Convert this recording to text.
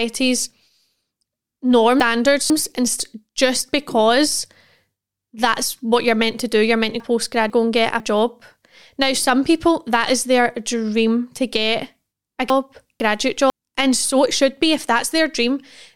society's norms and standards just because that's what you're meant to do? You're meant to go and get a post grad job. Now, some people, that is their dream to get a graduate job. And so it should be. If that's their dream,